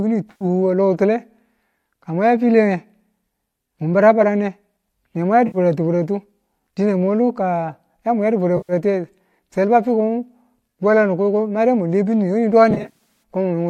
kini turkubu we lokitule ka mwa yafile nge nun barado barane nemwa yadu fwaratu fwaratu dine mu wullu ka yamu fwaratufwarate seliba a fikonbu ki wela ni ko mayire mun le bin nin kini dukaniye? kono